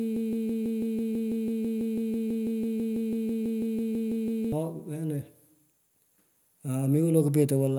mi wolo kopeth walai